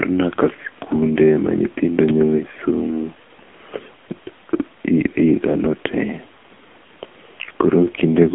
nyaka sikunde ma nyithindo ne oweyo somo e higano te. Koro kindego